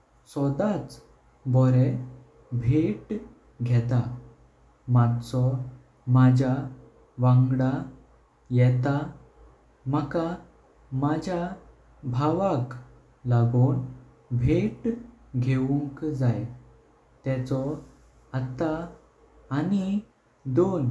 सोडच बरो भेट घेतां माचो माज्या वांगड येशील। माका माज्या भावाक लागों भेट घेऊनक जायें तेचो आता आनी दोन